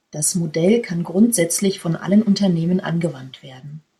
Das Modell kann grundsätzlich von allen Unternehmen angewandt werden.